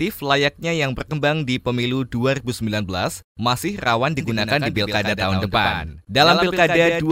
layaknya yang berkembang di pemilu 2019 masih rawan digunakan di pilkada tahun depan. Dalam pilkada